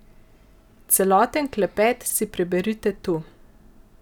Celoten klepet si preberite tu.